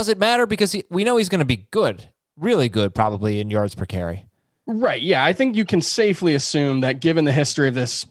it matter because he, we know he's going to be good, really good, probably in yards per carry. Right. Yeah, I think you can safely assume that given the history of this